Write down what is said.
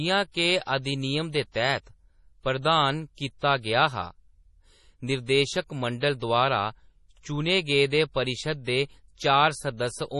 जिʼयां के अधिनियम दे तैह्‌‌‌त प्रदान कीता गेआ हा, निदेशक मंडल द्वारा चुने गेदे परिशद दे चार सदस्य